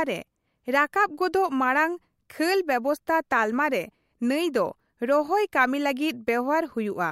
ᱨᱮ ᱨᱟᱠᱟᱵ ᱜᱚᱫᱚᱜ ᱢᱟᱲᱟᱝ ᱠᱷᱟᱞ ᱵᱮᱵᱥᱛᱷᱟ ᱛᱟᱞᱢᱟ ᱨᱮ ᱱᱟᱹᱭ ᱫᱚ ᱨᱚᱦᱚᱭ ᱠᱟᱹᱢᱤ ᱞᱟᱹᱜᱤᱫ ᱵᱮᱦᱟᱨ ᱦᱚᱭᱩᱜ ᱟ